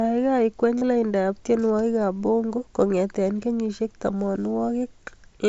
Gaigai kwey laindab tyenwogikab bongo kongete kenyishek tamanwogik ak